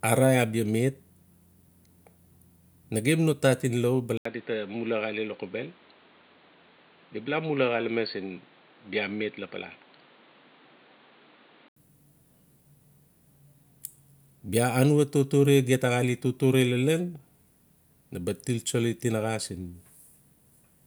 arari abia met. Nagelu non tat en lau bala di ta mula xa le lokobel. di ba lamula siin bia met lapala. bis anua totore gem ta xaa le totore lalon na ba tiltsoli tinaxa siin